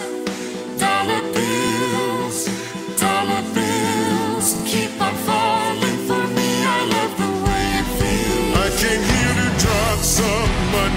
Dollar bills, dollar bills. Keep on falling for me. I love the way it feels. I came here to drop some